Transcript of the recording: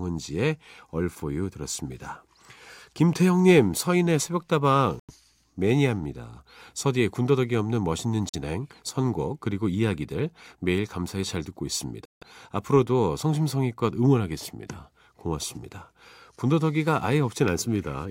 정은지의 All For You 들었습니다. 김태형님 서인의 새벽다방 매니아입니다. 서디의 군더더기 없는 멋있는 진행, 선곡, 그리고 이야기들 매일 감사히 잘 듣고 있습니다. 앞으로도 성심성의껏 응원하겠습니다. 고맙습니다. 분더더기가 아예 없진 않습니다.